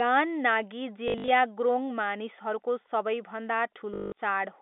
गान नागी जेलियाग्रोङ मानिसहरूको सबैभन्दा ठुलो चाड